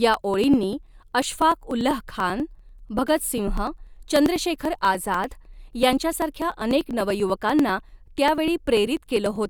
या ओळींनी अशफाक़ उल्लाह खान, भगत सिंह, चंद्रशेखर आझाद यांच्यासारख्या अनेक नवयुवकांना त्यावेळी प्रेरित केलं